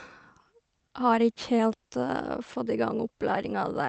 Har itj helt fått i gang opplæring av det